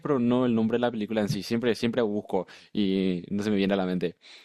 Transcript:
pero no el nombre de la película en sí, siempre, siempre busco y no se me viene a la mente.